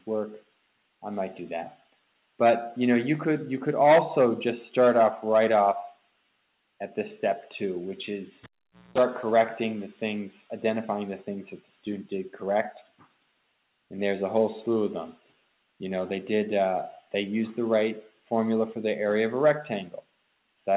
work. I might do that. But you know, you could you could also just start off right off at this step two, which is start correcting the things, identifying the things that the student did correct. And there's a whole slew of them. You know, they did. Uh, they used the right formula for the area of a rectangle. So